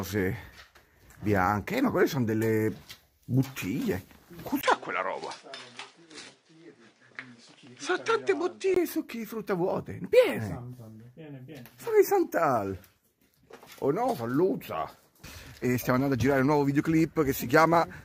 cose bianche, eh, ma quelle sono delle bottiglie Cos'è quella roba? Sono tante bottiglie di succhi di frutta vuote. Viene! Viene, viene. Sono i Santal. Oh no, falluzza. E stiamo andando a girare un nuovo videoclip che si chiama